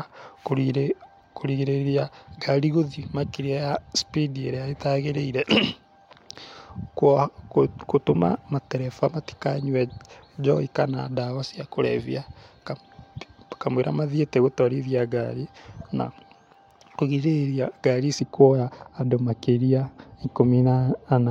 kũrigĩrĩria ngari gũthiĩ makĩria ma speed ĩrĩa ĩtaagĩrĩire, gũtũma matereba matikanyue njohi, kana ndawa cia kũrebia kamũira mathiĩte gũtũarithia ngari na kũgĩrĩrĩria ngari ici kuoya andũ makĩrĩa ikũmi na ana.